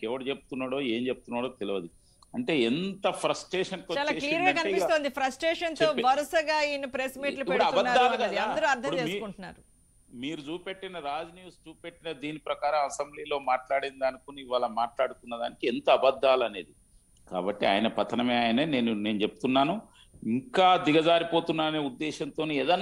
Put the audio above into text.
ఎవడు చెప్తున్నాడో ఏం చెప్తున్నాడో తెలియదు అంటే ఎంత ఫ్రస్ట్రేషన్ చాలా క్లియర్ గా కనిపిస్తుంది ఫ్రస్ట్రేషన్ తో వరుసగా ఈయన ప్రెస్ మీట్లు పెడుతున్నారు అందరూ అర్థం చేసుకుంటున్నారు మీరు చూపెట్టిన రాజ్ న్యూస్ చూపెట్టిన దీని ప్రకారం అసెంబ్లీలో మాట్లాడింది అనుకుని ఇవాళ మాట్లాడుకున్న దానికి ఎంత అబద్ధాలు అనేది కాబట్టి ఆయన పతనమే ఆయనే నేను నేను చెప్తున్నాను ఇంకా దిగజారిపోతున్నా అనే ఉద్దేశంతో ఏదన్నా